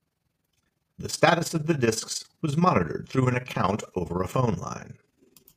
The status of the discs was monitored through an account over a phone line.